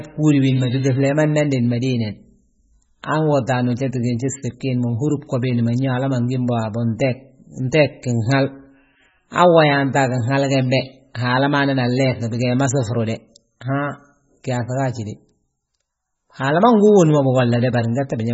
bgúudi biindi ma ŧiti flee ma nnan diin ma déenan han wo to ujete giinji gsibi giindi ma uhúri bgo biindi ma, ño hala ma gím bo waabo, nteeg ginhal. Han wo yaanta a gin hal gembe Haala ma nan leef bigee masi frude, han gyaaŧi gaaji de. Haala ma ngu uwun mo bigolla bari ngette biñaŋ